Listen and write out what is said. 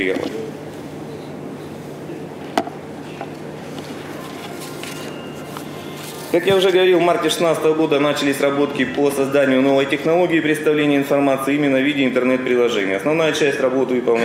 Как я уже говорил, в марте 2016 года начались работки по созданию новой технологии представления информации именно в виде интернет-приложения. Основная часть работы выполнена